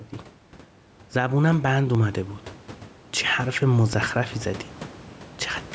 زبونم بند اومده بود چه حرف مزخرفی زدی چقدر